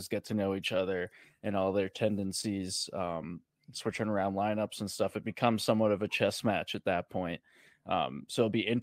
get to know each other and all their tendencies um, switching around lineups and stuff it becomes somewhat of a chess match at that point um, so it'll be